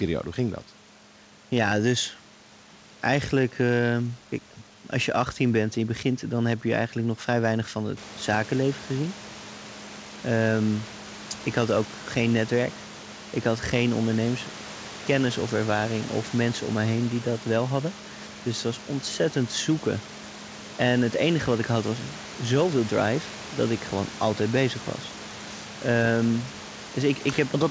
Hoe ging dat? Ja, dus eigenlijk, ehm, kijk, als je 18 bent en je begint, dan heb je eigenlijk nog vrij weinig van het zakenleven gezien. Ehm, ik had ook geen netwerk. Ik had geen ondernemerskennis of ervaring of mensen om me heen die dat wel hadden. Dus het was ontzettend zoeken. En het enige wat ik had was zoveel drive dat ik gewoon altijd bezig was. Um, dus ik, ik heb... Want dat